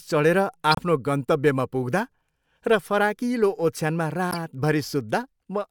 चढेर आफ्नो गन्तब्यमा पुग्दा र फराकिलो ओछ्यानमा रातभरि सुत्दा म